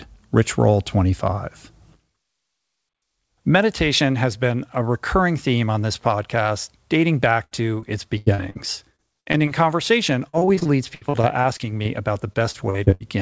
richroll25. Meditation has been a recurring theme on this podcast dating back to its beginnings and in conversation always leads people to asking me about the best way to begin.